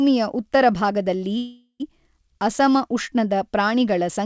ಭೂಮಿಯ ಉತ್ತರ ಭಾಗದಲ್ಲಿ ಅಸಮಉಷ್ಣದ ಪ್ರಾಣಿಗಳ